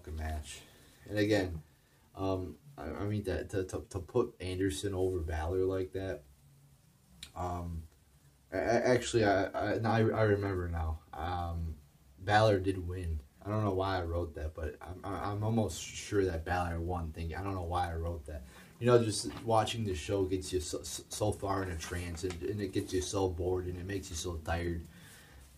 match. And again, um, I, I mean, that to, to, to put Anderson over Balor like that, um, I, actually, I, I, I, I remember now. Um, Balor did win. I don't know why I wrote that, but I'm, I'm almost sure that Balor won. Thing I don't know why I wrote that you know, just watching the show gets you so, so far in a trance and, and, it gets you so bored and it makes you so tired.